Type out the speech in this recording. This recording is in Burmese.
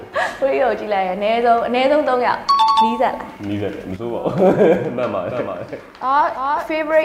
ပြီးကိုကြည့်လိုက်ရအနည်းဆုံးအနည်းဆုံး3ယောက်နီးစပ်လာနီးစပ်တယ်မစိုးပါဘူးမှန်ပါတယ်အော် favorite